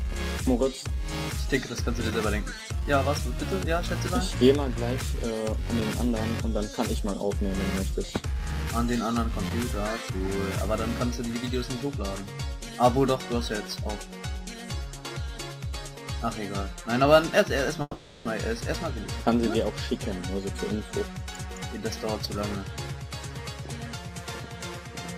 Moritz. Ich denke, das kannst du dir selber denken. Ja, was? Bitte? Ja, schätze mal. Ich gehe mal gleich äh, an den anderen und dann kann ich mal aufnehmen, wenn du möchtest. An den anderen Computer, cool. Aber dann kannst du die Videos nicht hochladen. Ah, wohl doch, du hast ja jetzt auch. Ach egal. Nein, aber erst erstmal Erstmal erst, erstmal nicht. Kann sie dir auch schicken, also für Info. Das dauert zu lange.